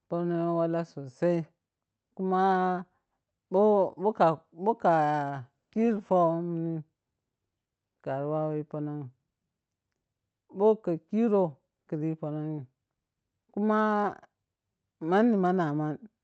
Ponon yowala sosai kuma bho ka kuma bho ka kiro pomun ni kari wawu yi pononyi bho ka kirou khiriyi pononyi kuma manni ma naman